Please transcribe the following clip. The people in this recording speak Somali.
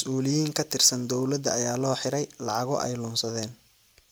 Mas’uuliyiin ka tirsan dowladda ayaa loo xiray lacago ay luunsadeen.